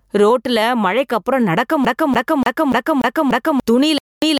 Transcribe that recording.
ரோட்டுல மழைக்கப்புறம் நடக்க துணியில